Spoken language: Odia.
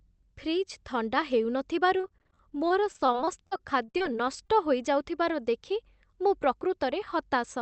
ଫ୍ରିଜ୍ ଥଣ୍ଡା ହେଉନଥିବାରୁ ମୋର ସମସ୍ତ ଖାଦ୍ୟ ନଷ୍ଟ ହୋଇଯାଉଥିବାର ଦେଖି ମୁଁ ପ୍ରକୃତରେ ହତାଶ।